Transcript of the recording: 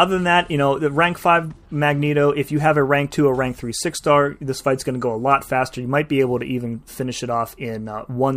than that, you know, the rank 5 Magneto, if you have a rank 2 or rank 3 6 star, this fight's going to go a lot faster. You might be able to even finish it off in uh, one